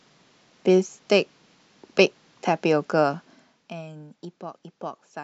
Bistake Baked Tapioca and Epok Epok